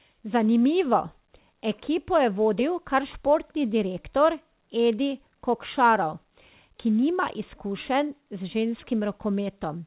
Zanimivo, ekipo je vodil kar športni direktor Edi Kokšarov, ki nima izkušenj z ženskim rokometom.